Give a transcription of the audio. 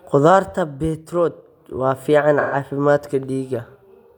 Khudaarta beetroot waa fiican caafimaadka dhiigga.